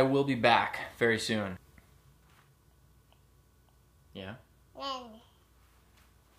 will be back very soon. Yeah?